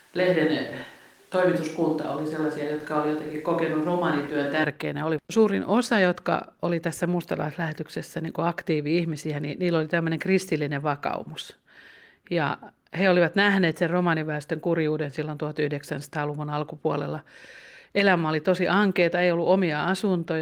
lehden toimituskunta oli sellaisia, jotka oli jotenkin kokenut romanityön tärkeänä. Oli suurin osa, jotka oli tässä mustalaislähetyksessä niin aktiivi-ihmisiä, niin niillä oli tämmöinen kristillinen vakaumus. Ja he olivat nähneet sen romaniväestön kurjuuden silloin 1900-luvun alkupuolella elämä oli tosi ankeeta, ei ollut omia asuntoja,